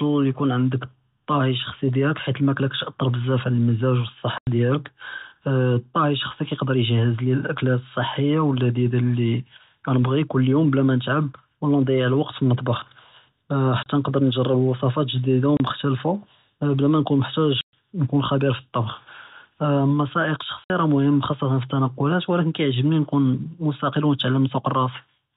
יכון ענדכ אלטחי אלשחסי דיאלך, חית אלמכלה כתא׳ת׳ר בזאף עלא אלמזח ואלצחה דיאלך, אלטחי אלשחסי יקדר יכּד׳ז ליא אלאכל אלסח ואללד׳יז לי נבغي כל יום בלא מא נתעב ולא נציג אלווקת פהמطبח, חתא נקדר נאג׳רב ועספאת ג׳דידה ומוחתלפה בלא מןחתאג יכון חכיר פטבח, אמה סאיק אלשחסי רא מוהם חצ׳א פתנקלות ולקין כיע׳בני נכון מסתקל ונתעלם נסווק לראסי.